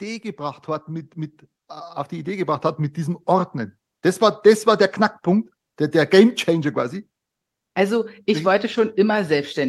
gebracht hat, mit, mit auf die Idee gebracht hat mit diesem Ordnen. Das war, das war der Knackpunkt, der, der Game Changer quasi. Also ich hm? wollte schon immer selbstständig